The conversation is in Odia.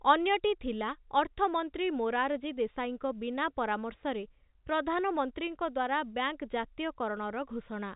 ଅନ୍ୟଟି ଥିଲା ଅର୍ଥମନ୍ତ୍ରୀ ମୋରାରଜୀ ଦେଶାଇଙ୍କ ବିନା ପରାମର୍ଶରେ ପ୍ରଧାନମନ୍ତ୍ରୀଙ୍କ ଦ୍ଵାରା ବ୍ୟାଙ୍କ୍‌ ଜାତୀୟକରଣର ଘୋଷଣା